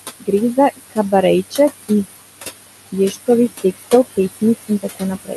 Gre za kabarejček iz Ježkovih tekstov, pesmic in tako naprej.